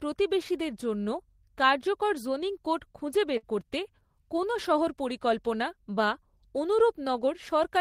প্রতিবেশীদের জন্য কার্যকর জোনিং কোড খুঁজে বের করতে, কোনও শহর পরিকল্পনা বা অনুরূপ নগর সরকারি